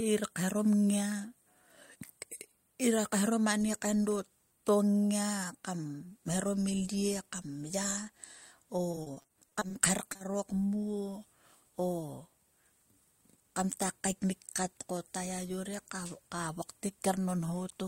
ngir kae harom nngia ngira kae harom ani kain do to nngia kam eharom i lyie kam ya o kam kher karo kmuo o kamta kaeknik kat ko ta yayor he ka vok tmi kernonho tok.